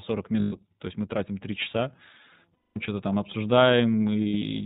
40 минут, то есть мы тратим 3 часа, что-то там обсуждаем, и